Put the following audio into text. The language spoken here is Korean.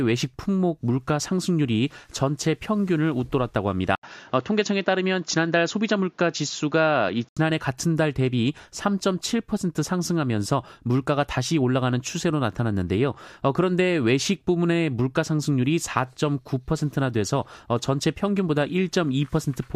외식 품목 물가 상승률이 전체 평균을 웃돌았다고 합니다. 어, 통계청에 따르면 지난달 소비자 물가 지수가 이 지난해 같은 달 대비 3.7% 상승하면서 물가가 다시 올라가는 추세로 나타났는데요. 어, 그런데 외식 부문의 물가 상승률이 4.9%나 돼서 어, 전체 평균보다 1.2%